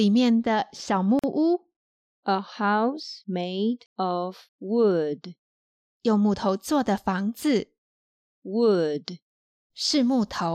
a house made of wood, Wood, 是木头。